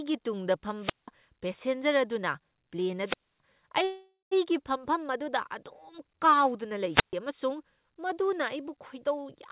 ꯇꯨꯡꯗ ꯐꯝꯕ ꯄꯦꯁꯦꯟꯖꯔ ꯑꯗꯨꯅ ꯄ꯭ꯂꯦꯟ ꯑꯩꯒꯤ ꯐꯝꯐꯝ ꯑꯗꯨꯗ ꯑꯗꯨꯝ ꯀꯥꯎꯗꯨꯅ ꯂꯩꯈꯤ ꯑꯃꯁꯨꯡ ꯃꯗꯨꯅ ꯑꯩꯕꯨ ꯈꯣꯏꯗꯧ